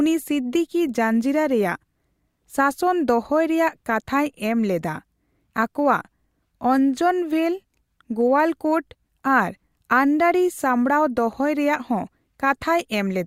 ᱩᱱᱤ ᱥᱤᱫᱫᱤᱠᱚ ᱡᱟᱧᱡᱤᱨᱟ ᱨᱮᱭᱟᱜ ᱥᱟᱥᱚᱱ ᱫᱚᱦᱚᱭ ᱨᱮᱭᱟᱜ ᱠᱟᱛᱷᱟᱭ ᱮᱢ ᱞᱮᱫᱟ ; ᱟᱠᱚᱣᱟᱜ ᱚᱧᱡᱚᱱᱵᱷᱮᱞ, ᱜᱳᱣᱟᱞᱠᱳᱴ ᱟᱨ ᱟᱱᱰᱟᱨᱤ ᱥᱟᱢᱲᱟᱣ ᱫᱚᱦᱚᱭ ᱨᱮᱭᱟᱜ ᱦᱚᱸ ᱠᱟᱛᱷᱟᱭ ᱮᱢ